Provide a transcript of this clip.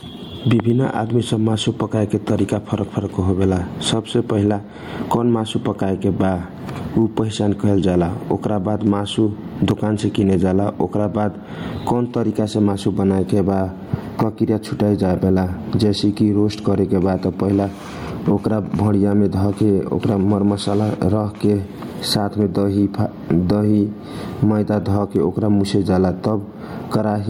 विभिनन आदमी के मासु पकाए के तरिका फरक फरक होवेला सबसे पहिला कौन मासु बनाएके बा उपहिचान कयल जाला ओकरा बाद मासु किनेजाला ओकरा बाद कौन तरिका छे मासु बनाय के वा प्रकृया छुट्याए जाला जैसेकी रोस्ट करेकेबा त पहिला भरिया में धके मर मसला सात मे दही मइदा धके ओकरा मुसेजाला तव कराही